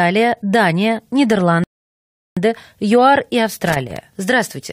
Италия, Дания, Нидерланды, ЮАР и Австралия. Здравствуйте.